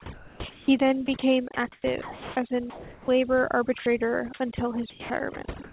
He then became active as a labour arbitrator until his retirement.